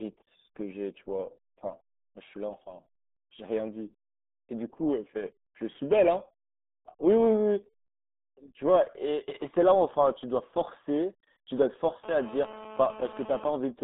mérite ce que j'ai, tu vois. Enfin, moi, je suis là, enfin, j'ai rien dit. Et du coup, elle fait, je suis belle, hein? Bah, Oui, oui, oui. oui. Tu vois, et, et c'est là où enfin, tu dois forcer, tu dois te forcer à te dire, enfin, parce que t'as pas envie de